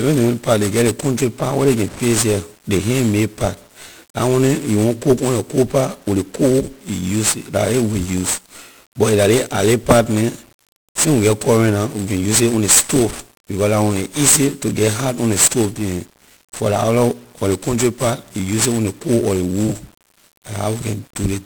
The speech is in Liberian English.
different different pot ley get ley country pot where ley can fix here ley hand made pot la one neh you want cook on your coal pot with ley coal you use it la a we can use but if la ley alley pot neh since we get since we get current na we can use it on ley stove because la one a easy to get hat on ley stove than for la other for ley country pot you use it on ley coal or ley wood la how we can do ley